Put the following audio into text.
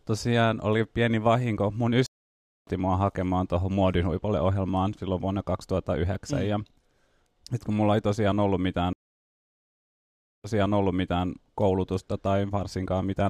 tosiaan oli pieni vahinko. Mun ystävät mua hakemaan tuohon muodin huipalle ohjelmaan silloin vuonna 2009. Mm. Ja nyt kun mulla ei tosiaan ollut mitään koulutusta tai varsinkaan mitään